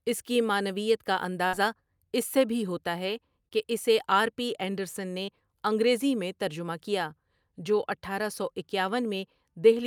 اس کی معنویت کا اندازہ اس سے بھی ہوتا ہے کہ اسے آر پی انڈرسن نے انگریزی میں ترجمہ کیا، جو اٹھارہ سو اکیاون میں دہلی